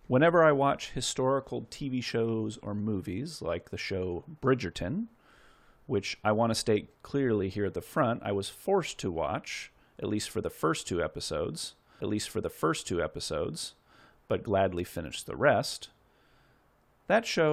Whenever I watch historical TV shows or movies, like the show Bridgerton, which I want to state clearly here at the front, I was forced to watch, at least for the first two episodes, but gladly finished the rest. That show